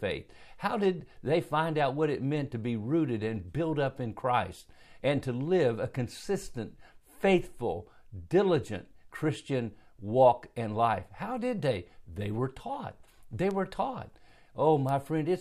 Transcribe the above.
faith? How did they find out what it meant to be rooted and built up in Christ and to live a consistent, faithful, diligent Christian walk and life? How did they? They were taught. They were taught. Oh, my friend, it's